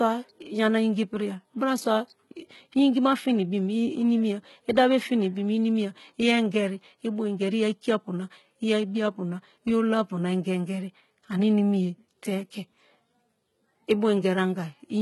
yana ingi piriya i braswa ingima fi na ibin inimiya idabe fi na ibin inimiya iyeri-ingeri i bu ingeri iya-ikiapu na iya ibiapu na i olo-apu na ingeri-geri ane inimi ye tevke i bu ingeri angai